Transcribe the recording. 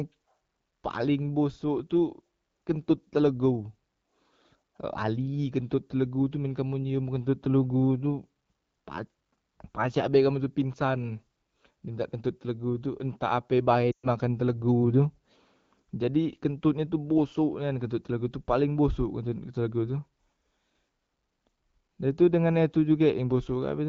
paleng bosok tu kentot telegu, lali kentot telegu tu men kamu nyium kentot telegu tu pac pacak be kamu tu pingsan ntak kentot telegu tu entah ape bae makan telegu tu, jadi kentot nyo tu bosok nian, kentot telegu tu paling bosok kentot telegu tu da tu dengan itu juge yang bosok ape